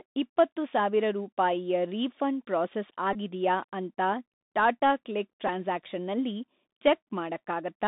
ಇಪ್ಪತ್ತು ಸಾವಿರ ರೂಪಾಯಿಯ ರೀಫಂಡ್‌ ಪ್ರೋಸೆಸ್‌ ಆಗಿದೆಯಾ ಅಂತ ಟಾಟಾಕ್ಲಿಕ್ ಟ್ರಾನ್ಸಾಕ್ಷನ್ನಲ್ಲಿ ಚೆಕ್‌ ಮಾಡಕ್ಕಾಗತ್ತಾ?